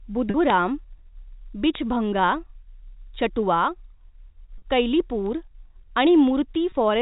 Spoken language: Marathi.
बुधुराम, बिचभंगा, चटुआ, कैलीपूर आणि मुर्ती फॉरेस्ट